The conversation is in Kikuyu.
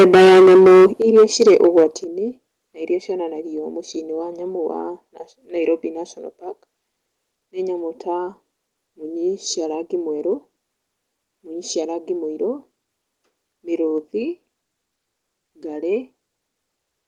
ya nyamũ iria cirĩ ũgwati-inĩ na irĩa cionanagio mũciĩ-inĩ wa nyamũ wa Nairobi National Park nĩ nyamũ ta munyi cia rangi mwerũ, munyi cia rangi mũirũ, mĩrũthi, ngarĩ